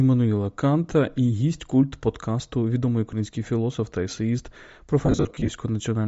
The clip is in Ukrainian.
Іммануїла Канта і гість культ подкасту, відомий український філософ та есеїст, професор Київського національного